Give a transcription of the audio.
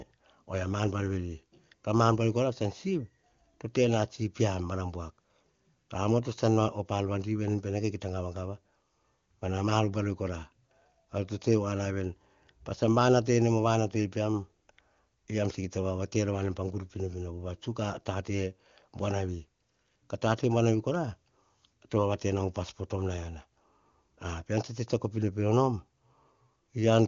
Oria ma ar buar veri, ka ma ar buar veri tsan siv, to tena tsi pean vara buak. A mamoto tsa op ar vati ven pene ka kita gava gava? Ma ar buar veri kora, ar to te voa nanavi, patsam va nata i enem po vantai pean, eam tsa kita vava te rova pa gur pino pino tsuk a tate buanavi tate bua na vi kora to va vatetena upas po tom naina tsetseako pinopino nom ean